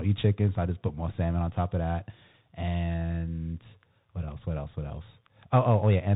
don't eat chicken, so I just put more salmon on top of that. And what else? What else? What else? Oh, oh, oh yeah, and